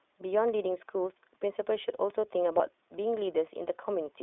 beyond leading schools principals should also think about being leaders in the community